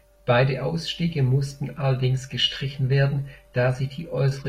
Beide Ausstiege mussten allerdings gestrichen werden, da sich die äußere